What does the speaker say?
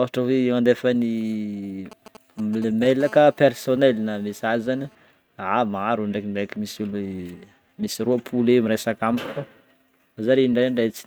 ôhatra hoe mandefa ny le mailaka personnel na message zany a maro, ndraikindraiky misy ôlo misy roapolo eo miresaka amiko fa zare ndraindray tsy